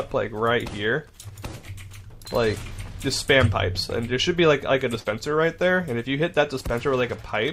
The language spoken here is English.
like right here, like just spam pipes, and there should be like like a dispenser right there. And if you hit that dispenser with like a pipe,